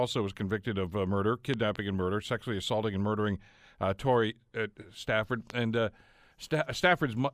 also was convicted of uh, murder, kidnapping and murder, sexually assaulting and murdering Tori Stafford. And Sta- Stafford's